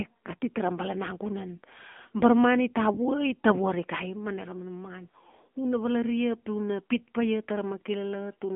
ati tara balanagunan. Barmana i tavua, i tavua rikai ma na ra mana mangmangana. Una valria pi una pit paia tara mailalat, una